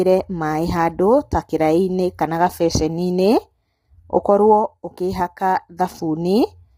maĩ handũ ta kĩraĩ-inĩ, kana gabeceni-inĩ, ũkorwo ũkĩhaka thabuni,